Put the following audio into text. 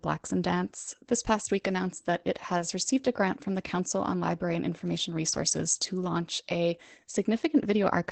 Blacks in Dance this past week announced that it has received a grant from the Council on Library and Information Resources to launch a significant video